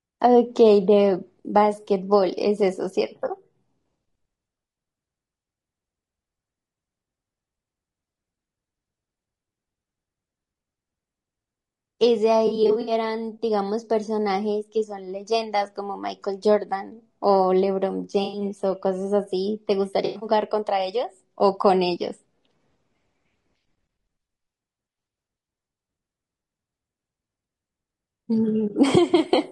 Ok, de básquetbol, es eso, ¿cierto? Es de ahí hubieran, digamos, personajes que son leyendas como Michael Jordan o LeBron James o cosas así. ¿Te gustaría jugar contra ellos o con ellos? Mm.